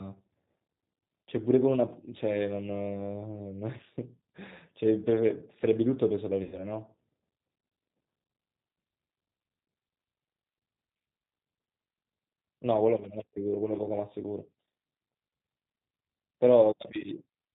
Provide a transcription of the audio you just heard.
Cioè, pure con una... Cioè, non... non- cioè, pre- farebbe tutto per sopravvivere, no? No, quello non è sicuro, quello poco ma sicuro. Però, capi,